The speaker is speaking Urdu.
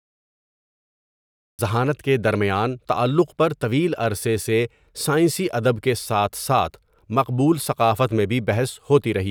ذہانت کے درمیان تعلق پر طویل عرصے سے سائنسی ادب کے ساتھ ساتھ مقبول ثقافت میں بھی بحث ہوتی رہی